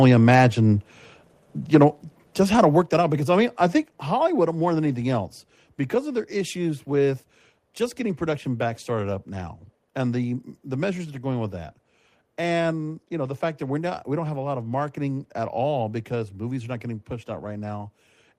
only imagine, you know, just how to work that out. Because I mean, I think Hollywood more than anything else because of their issues with just getting production back started up now and the the measures that are going with that. And you know the fact that we're not we don't have a lot of marketing at all because movies are not getting pushed out right now,